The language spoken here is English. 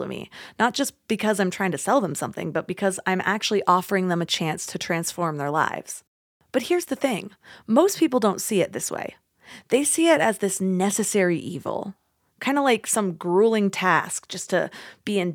to me, not just because I'm trying to sell them something, but because I'm actually offering them a chance to transform their lives. But here's the thing most people don't see it this way. They see it as this necessary evil, kind of like some grueling task just to be